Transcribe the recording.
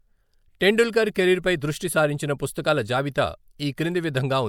టెండుల్కర్ కెరీర్పై దృష్టి సారించిన పుస్తకాల జాబితా ఈ క్రింది విధంగా